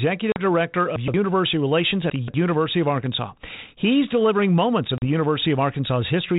executive director of university relations at the University of Arkansas. He's delivering moments of University of Arkansas's history